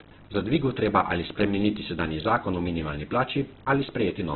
Za dvig bo treba ali spremeniti sedanji zakon o minimalni plači ali sprejeti